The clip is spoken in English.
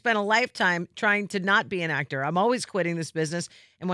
spent a lifetime trying to not be an actor. I'm always quitting this business. And when